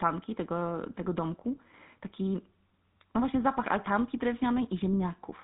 altanki, tego, tego domku. Taki, no właśnie zapach altanki drewnianej i ziemniaków.